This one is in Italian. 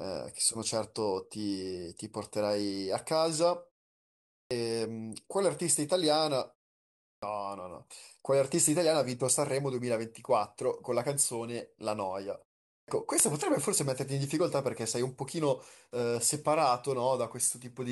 eh, che sono certo ti, ti porterai a casa. Ehm, quale artista italiana? No, no, no. Quale artista italiana ha vinto Sanremo 2024 con la canzone La Noia? Ecco, questo potrebbe forse metterti in difficoltà perché sei un pochino eh, separato, no, da questo tipo